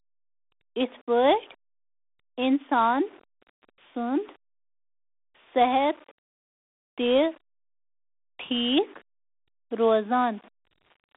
ہنٛز اجازت دیوان۔